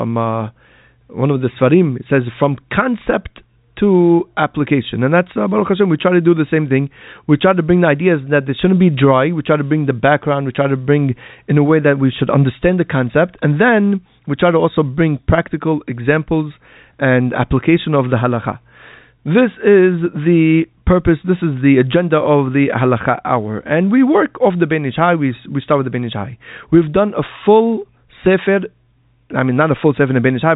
from... Uh, one of the Sfarim, it says, from concept to application. And that's uh, Baruch Hashem. We try to do the same thing. We try to bring the ideas that they shouldn't be dry. We try to bring the background. We try to bring in a way that we should understand the concept. And then we try to also bring practical examples and application of the halacha. This is the purpose, this is the agenda of the halacha hour. And we work off the Ben Ish Hai. We, we start with the Ben Ish Hai. We've done a full Sefer I mean, not a full Sefer in Ben Ish Hai,